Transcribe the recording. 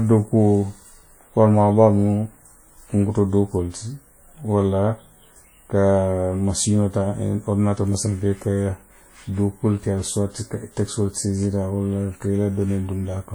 dookuo worimaa baa mu kunkuto dookuo le ti, walla ka masiinoo taa, oridinatooroo masiinoo taa ka dookuolu ke suwati, ka tekisoolu seesiiri ka nna doneelu dundi a